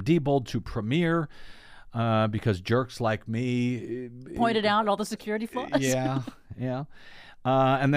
Diebold to Premier. Uh, because jerks like me uh, pointed it, out all the security flaws. yeah, yeah. Uh, and